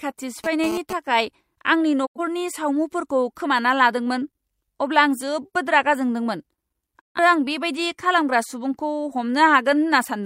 रैखाथि सिफायनायनि थाखाय आंनि नख'रनि सावमुफोरखौ खोमाना लादोंमोन, अब्ला आं जोबोद रागा जोंदोंमोन आं बेबायदि खालामग्रा सुबुंखौ हमनो हागोन होन्ना